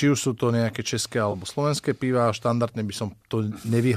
či už sú to nejaké české alebo slovenské piva, štandardne by som to